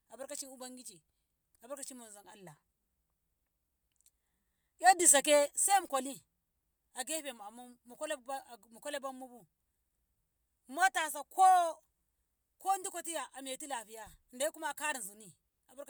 albakaci ubangiji albarkacin manzon Allah. E' disa ke saimu goli a gefemmu mu- mukola bammubu mota wanse ko dikko tiya a metu lafiya dai kuma a kara zuni albarkaci